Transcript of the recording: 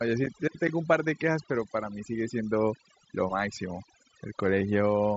yo sí yo tengo un par de quejas, pero para mí sigue siendo lo máximo. El colegio.